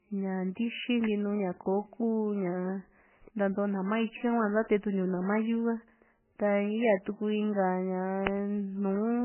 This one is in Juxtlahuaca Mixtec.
ña ntixi ntinu ña ko kuu ña nantoo nama ityi ha hua ntaentuntiu nama yuu ha ta iya tu inka ña nùù